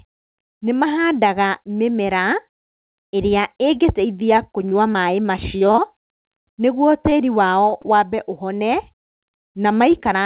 nĩmahandaga mĩmera ĩrĩa ĩngĩteithia kũnyua maaĩ macio, nĩguo tĩri wao wambe ũhone, na maikaranga